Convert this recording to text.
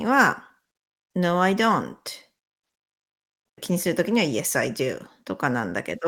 は No, I don't 気にする時には Yes, I do とかなんだけ